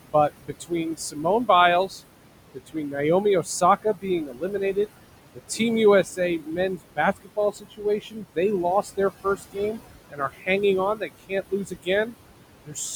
But between Simone Biles, between Naomi Osaka being eliminated, the Team USA men's basketball situation, they lost their first game and are hanging on. They can't lose again. There's